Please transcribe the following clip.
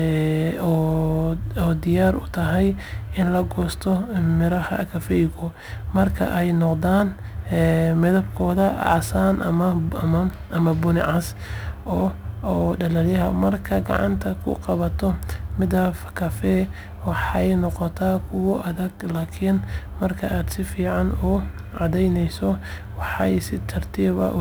diyaar u yahay in la goosto midhaha kafeehu marka ay noqdaan midabkoodu casaan ama bunni cas oo dhalaalaya. Markaad gacanta ku qabato midhaha kafee, waxay noqdaan kuwo adag laakiin marka aad si fiican u cadaadiso waxay si tartiib ah